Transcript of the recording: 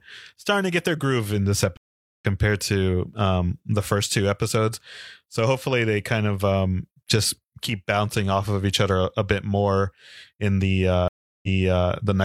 starting to get their groove in this episode compared to um, the first two episodes. So hopefully they kind of um, just keep bouncing off of each other a, a bit more in the uh, the